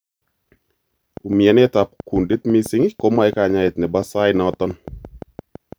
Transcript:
Umianet ab kundit mising' komoe kanyaeet nebo saait noton